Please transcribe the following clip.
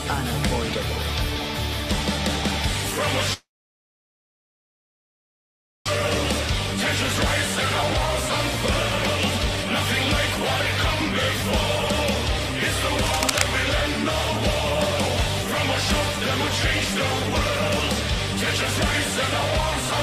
unavoidable. From a world, tensions rise and our walls unfurl. Nothing like what had come before. It's the war that will end the war. From a shot that will change the world, tensions rise and our walls